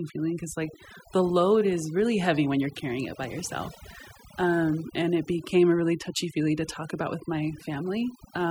feeling because like the load is really heavy when you're carrying it by yourself. Um, and it became a really touchy feely to talk about with my family